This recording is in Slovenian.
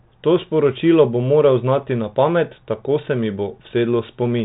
To sporočilo bom moral znati na pamet, tako se mi bo usedlo v spomin.